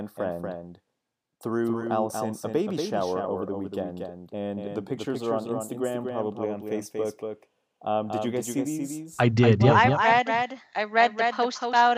and friend, threw Allison a baby shower over the weekend. And the pictures are on Instagram, probably on Facebook. Um, did you guys see these? I did. Well, I read I read the post